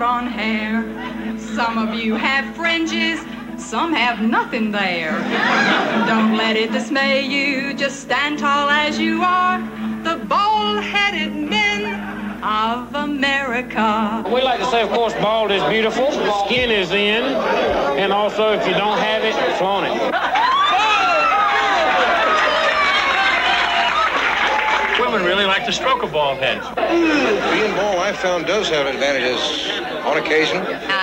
on hair. Some of you have fringes, some have nothing there. Don't let it dismay you, just stand tall as you are America. We like to say, of course, bald is beautiful, skin is in, and also if you don't have it, flaunt it. Women really like to stroke a bald head. Being bald, I found, does have advantages on occasion.